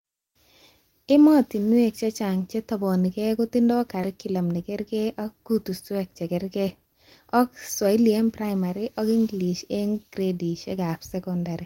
Ematinwek chechang chetabanukee kotindoi curriculum nekerke ak kutushwek chekerke, ak Swahili eng primary ak English eng gradishekab sekondar